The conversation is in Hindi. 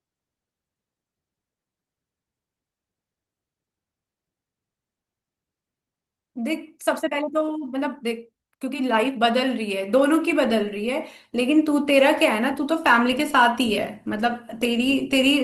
देख सबसे पहले तो मतलब देख क्योंकि लाइफ बदल रही है दोनों की बदल रही है लेकिन तू तेरा क्या है ना तू तो फैमिली के साथ ही है मतलब तेरी तेरी